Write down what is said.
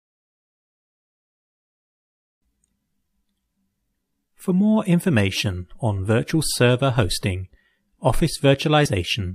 For more information on virtual server hosting, office virtualization,